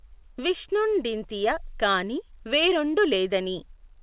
విష్ణుఁ డింతియ కాని వేఱొండు లేదని